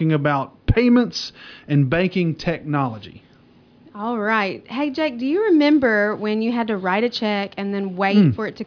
about payments and banking technology. All right. Hey, Jake, do you remember when you had to write a check and then wait mm. for it to